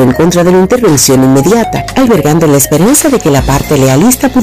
en contra de la intervención inmediata, albergando la esperanza de que la parte lealista